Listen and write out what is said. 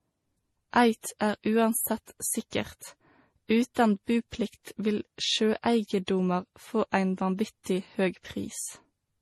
Eitt er uansett sikkert, utan buplikt vil sjøeigedomar få ein vanvittig høg pris.